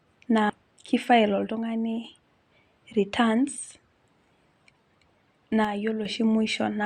kifile oltungani returns [c]naa yiolo oshimwisho